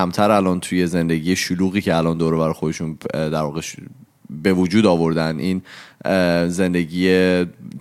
کمتر الان توی زندگی شلوغی که الان دور بر خودشون در واقع به وجود آوردن این زندگی